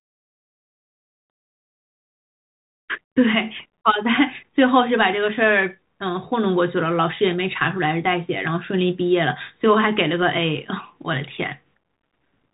对，好在最后是把这个事儿嗯糊弄过去了，老师也没查出来是代写，然后顺利毕业了，最后还给了个 A，我的天，